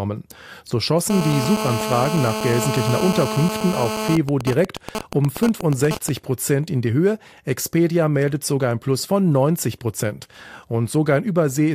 So schossen die Suchanfragen nach Gelsenkirchener Unterkünften auf Fevo direkt um 65 Prozent in die Höhe. Expedia meldet sogar ein Plus von 90 Prozent. Und sogar in Übersee